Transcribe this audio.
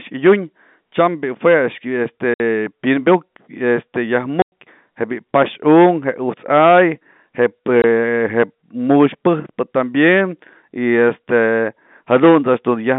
a'ax du yadyun tyam bi'i jue a'ax este pi'imuk este yaj mu'uk, je bi'i pax unkë, je ut's a'ay, je mu'uxë pëjtpë tambien y este jadunt's a'ax dun